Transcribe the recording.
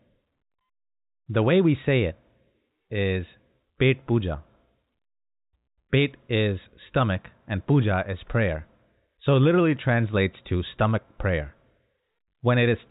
The way we say it is pet puja. Pet is stomach and puja is prayer, so literally translates to stomach prayer. When it is